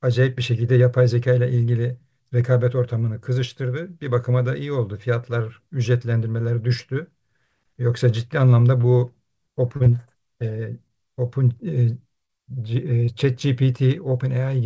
acayip bir şekilde yapay zeka ile ilgili rekabet ortamını kızıştırdı. Bir bakıma da iyi oldu. Fiyatlar, ücretlendirmeler düştü. Yoksa ciddi anlamda bu Open e, Open e, C- e, ChatGPT, OpenAI